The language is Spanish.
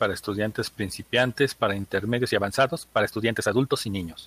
para estudiantes principiantes, para intermedios y avanzados, para estudiantes adultos y niños.